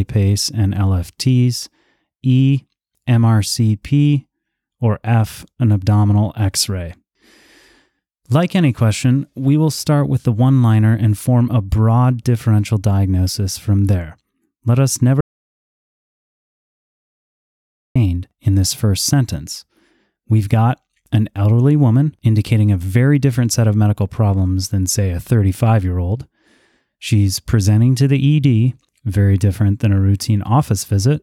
lipase, and LFTs, E. MRCP, or F. An abdominal x ray. Like any question, we will start with the one liner and form a broad differential diagnosis from there. Let us never contained in this first sentence. We've got an elderly woman indicating a very different set of medical problems than, say, a 35 year old. She's presenting to the ED, very different than a routine office visit,